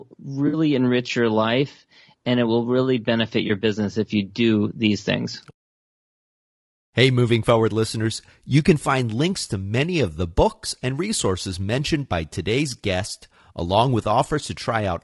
really enrich your life and it will really benefit your business if you do these things. Hey, moving forward listeners, you can find links to many of the books and resources mentioned by today's guest, along with offers to try out